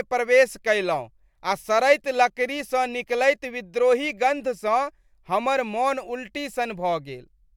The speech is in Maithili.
प्रवेश कयलहुँ आ सड़ैत लकड़ीसँ निकलैत विद्रोही गन्धसँ हमर मन उल्टी सन भऽ गेल।